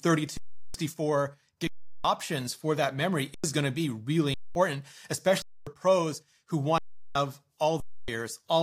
32 64 options for that memory is going to be really important especially pros who want have all layers all